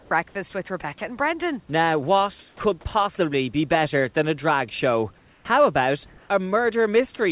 Breakfast with Rebecca and Brendan. Now, what could possibly be better than a drag show? How about a murder mystery